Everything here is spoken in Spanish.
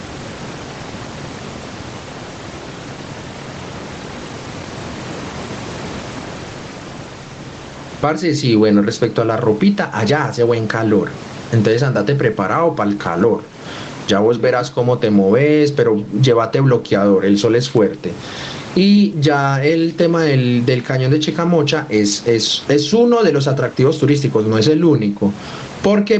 Parce, sí, bueno, respecto a la ropita, allá hace buen calor. Entonces andate preparado para el calor. Ya vos verás cómo te moves, pero llévate bloqueador, el sol es fuerte. Y ya el tema del, del cañón de Chicamocha es, es, es uno de los atractivos turísticos, no es el único. Porque,